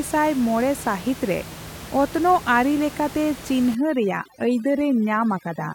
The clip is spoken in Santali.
ᱢᱚᱲᱮ ᱥᱟᱹᱦᱤᱛ ᱨᱮ ᱚᱛᱱᱚᱜ ᱟᱹᱨᱤ ᱞᱮᱠᱟᱛᱮ ᱪᱤᱱᱦᱟᱹ ᱨᱮᱭᱟᱜ ᱟᱹᱭᱫᱟᱹᱨ ᱮ ᱧᱟᱢ ᱟᱠᱟᱫᱟ